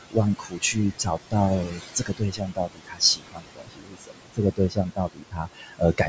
万苦去找到这个对象到底他喜欢的东西是什么，这个对象到底他呃感